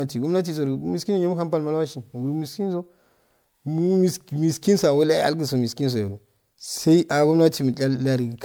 nati gomnatisudu mo miskin niro manan bal mal wasi mo miskingo momiskin miskinso awate yaye aigijo miskinsoyo sai a gomnati milchal garigi